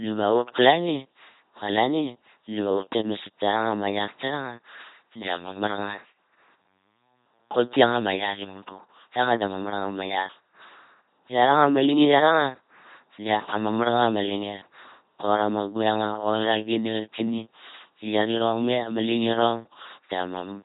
dive ut kalani, qalani, dive utet nasat yaranga ma yar yaranga di ama mar nga Koi ti yanga ma yar i mudu. Yanga dama mar nga ma yar Yaranga ama lange yaranga, dia ama mar nga ma lange Koir ama gueng nga. Qoir agini qarkani i yarirong me ama langirong di ama,